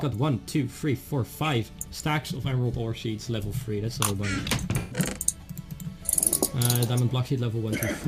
got one, two, three, four, five stacks of emerald ore seeds level 3. That's a whole bunch. Uh, diamond block sheet level 1, 2, 3,